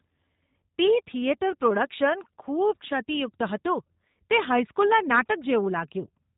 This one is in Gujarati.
તે થિયેટર પ્રોડક્શન ખૂબ ક્ષતિયુક્ત હતું. તે હાઈ સ્કૂલના નાટક જેવું લાગ્યું.